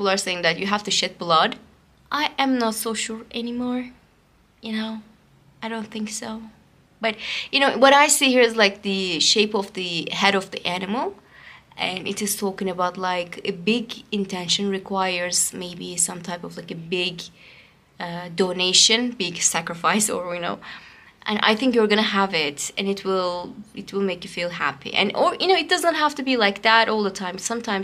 are saying that you have to shed blood. I am not so sure anymore. You know, I don't think so. But, you know, what I see here is like the shape of the head of the animal. And it is talking about like a big intention requires maybe some type of like a big uh, donation, big sacrifice, or, you know, and I think you're gonna have it and it will it will make you feel happy and or you know it doesn't have to be like that all the time sometimes